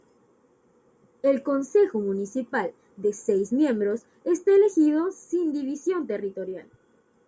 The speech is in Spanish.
El consejo municipal de seis miembros está elegido sin división territorial.